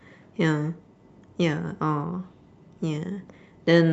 ya ya !aww! ya then